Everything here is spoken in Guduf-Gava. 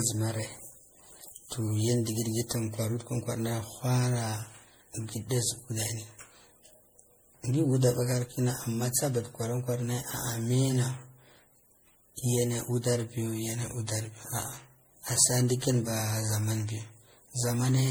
jhijh mure to yan digit kwarund kwarun kwarane wh ara in ngida zu uda ni ngi ude vakar kina amma tsaba kwaran kwarane a mene yene udar biyo yene udar biyo asa ndike nba zaman biyo zamune